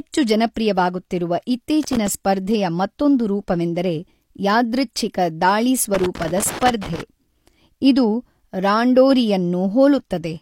ಹೆಚ್ಚು ಜನಪ್ರಿಯವಾಗುತ್ತಿರುವ ಇತ್ತೀಚಿನ ಸ್ಪರ್ಧೆಯ ಮತ್ತೊಂದು ರೂಪವೆಂದರೆ ಯಾದೃಚ್ಛಿಕ ದಾಳಿ ಸ್ವರೂಪದ ಸ್ಪರ್ಧೆ, ಇದು ರಾಂಡೋರಿಯನ್ನು ಹೋಲುತ್ತದೆ